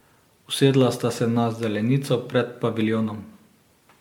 Usedla sta se na zelenico pred paviljonom.